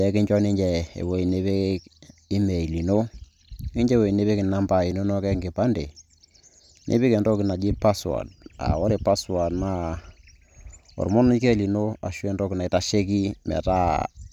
enkinjo niche ewueji nipik emeil ino nikincho ewueji nipik inamba inonok enkipande nipik endoki naji password aa ore password naa ormonokie lino ashua entoki naitasheki metaa